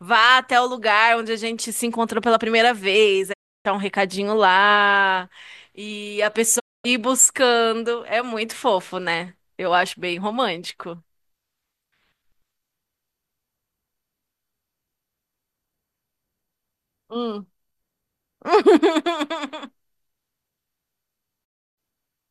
vá até o lugar onde a gente se encontrou pela primeira vez, um recadinho lá. E a pessoa ir buscando. É muito fofo, né? Eu acho bem romântico. Hum.